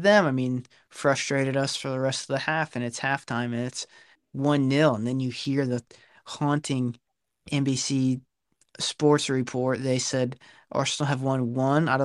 them. I mean, frustrated us for the rest of the half, and it's halftime, and it's one 0 and then you hear the haunting NBC sports report. They said Arsenal have won one out of